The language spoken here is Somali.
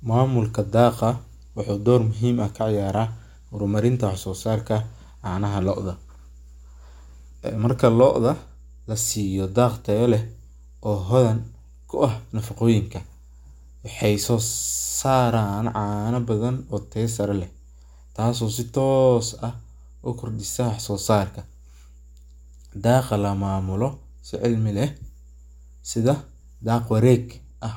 Mamulka daaqa wuxuu door muhiim ah kaciyaara wax soo saarka caanaha, waxeey soo saaran cana badan, oo si toos ah ukordisa wax soo saarka, daaq wareeg ah,